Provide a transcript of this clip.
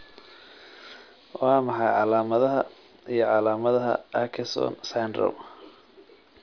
Waa maxay calaamadaha iyo calaamadaha Akesson syndrome?